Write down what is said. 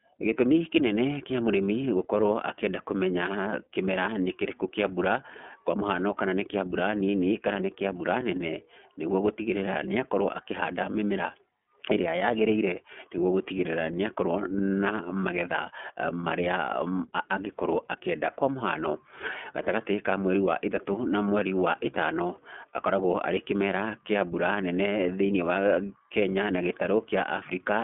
Gĩtũmi kĩnene kĩa mũrĩmi gũkorwo akĩenda kũmenya kĩmera nĩ kĩrĩkũ kĩa mbura, kwa mũhano kana nĩ kĩa mbura nini, kana nĩ kĩa mbura nene, nĩguo gũtigĩrĩra nĩ akorwo akĩhanda mĩmera arĩa yagĩrĩire, nĩguo gũtigĩrĩra nĩ akorwo na magetha marĩa angĩkorwo akĩenda, kwa mũhano, gatagatĩ ka mweri wa ĩtatũ, na mweri wa ĩtano, akoragwo arĩ kĩmera kĩa mbura nene thĩinĩ wa Kenya, na gĩtarũ kĩa Africa